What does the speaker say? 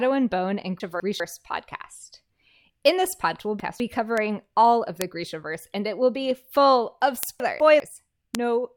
and Bone and Grishaverse podcast. In this podcast, we'll be covering all of the Grishaverse, and it will be full of spoilers. No,